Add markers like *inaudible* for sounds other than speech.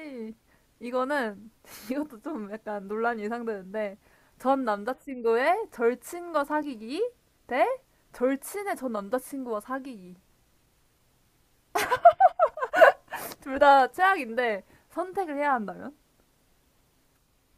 이거는, *laughs* 이것도 좀 약간 논란이 예상되는데, 전 남자친구의 절친과 사귀기 대 절친의 전 남자친구와 사귀기. 둘 다 최악인데, 선택을 해야 한다면?